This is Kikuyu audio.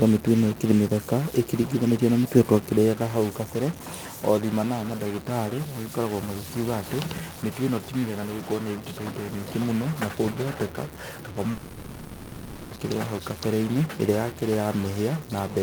mĩtu ĩno ĩkĩrĩ gĩthaka, ikĩringithanĩtio na mĩtu ĩrĩa twakĩrĩaga hau Kabere. Othima nao mandagĩtarĩ magĩkoragwo makiuga atĩ ,mĩtu ĩno ti mĩega nĩgũkorwo nĩĩrutĩtwo indo nyingĩ mũno, na kũngĩhoteka kaba wakĩrĩ wa hau kabereinĩ ĩrĩa yakĩrĩ ya mĩhĩa na